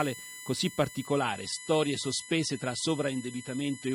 così particolare, storie sospese tra sovraindebitamento e